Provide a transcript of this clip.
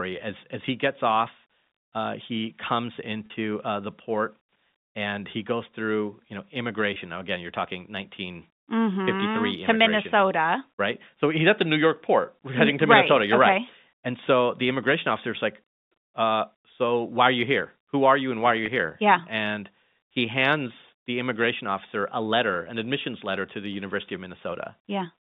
As as he gets off, uh, he comes into uh, the port, and he goes through you know immigration. Now again, you're talking nineteen fifty three Mm-hmm. to Minnesota. Right. So he's at the New York port heading to Minnesota. Right. You're okay. right. And so the immigration officer is like, uh, so why are you here? Who are you and why are you here? Yeah. And he hands the immigration officer a letter, an admissions letter to the University of Minnesota. Yeah.